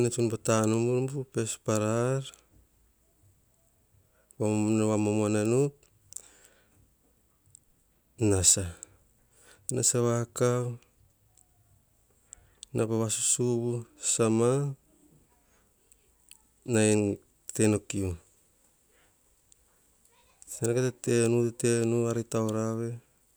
tsun pa tanumbu numbu. Ar momuana ne va momuana nu, nasa, nasa vakav, nau pa vasusuvu sasama, na en tenekiu. Na ka tetenu, tete nu ari taurave